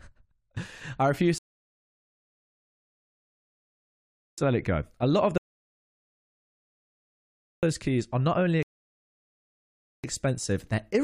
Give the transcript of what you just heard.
I refuse to let it go. A lot of those keys are not only expensive, they're